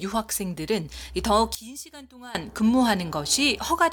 유학생들은 더 긴 시간 동안 근무하는 것이 허가됩니다.